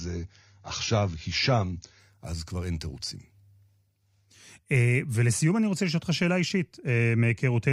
זה, עכשיו היא שם, אז כבר אין תירוצים. ולסיום אני רוצה לשאול אותך שאלה אישית. מהיכרותנו